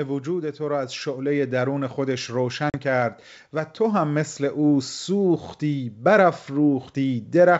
وجود تو را از شعله درون خودش روشن کرد و تو هم مثل او سوختی برافروختی